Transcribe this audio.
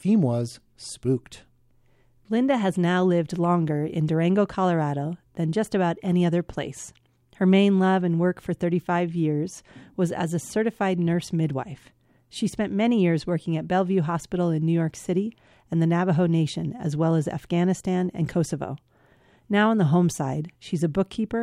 theme was Spooked. Linda has now lived longer in Durango, Colorado than just about any other place. Her main love and work for 35 years was as a certified nurse midwife. She spent many years working at Bellevue Hospital in New York City and the Navajo Nation, as well as Afghanistan and Kosovo. Now on the home side, she's a bookkeeper,